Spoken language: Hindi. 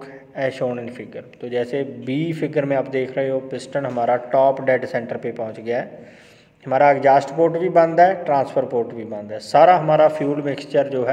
ए शोन इन फिगर तो जैसे बी फिगर में आप देख रहे हो पिस्टन हमारा टॉप डेड सेंटर पे पहुंच गया है हमारा एग्जास्ट पोर्ट भी बंद है ट्रांसफ़र पोर्ट भी बंद है सारा हमारा फ्यूल मिक्सचर जो